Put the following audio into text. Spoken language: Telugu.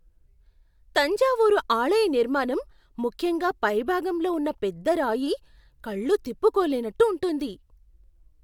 తంజావూరు ఆలయ నిర్మాణం, ముఖ్యంగా పై భాగంలో ఉన్న పెద్ద రాయి, కళ్ళు తిప్పుకోలేనట్టు ఉంటుంది.